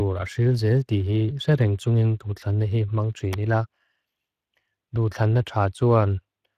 duurha shilzeel dihi. Sereng tsunging duuchanna hi mangchweelilak. Duuchanna chazuan.